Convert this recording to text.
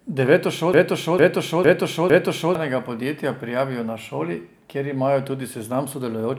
Devetošolci izbranega podjetja prijavijo na šoli, kjer imajo tudi seznam sodelujočih